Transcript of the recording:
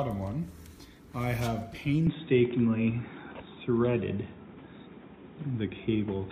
one, I have painstakingly threaded the cable